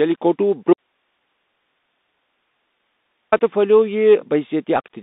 جلی کٹو برٛۄنٛہہ پتہٕ پھہلِیوو یہِ بہٕ حشیت اكھ